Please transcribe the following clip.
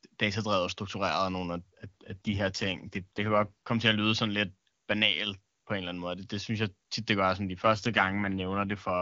datadrevet og struktureret og nogle af, af de her ting. Det, det kan godt komme til at lyde sådan lidt banalt på en eller anden måde. Det, det synes jeg tit, det gør sådan de første gange, man nævner det for